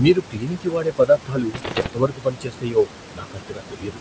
మీరు క్లీనింగ్కి వాడే పదార్ధాలు ఎంతవరకు పని చేస్తాయో నాకు అంతగా తెలియదు.